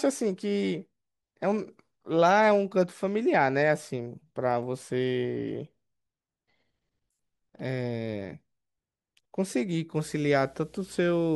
assim que é um, lá é um canto familiar, né? Assim, pra você. eh, conseguir conciliar tanto o seu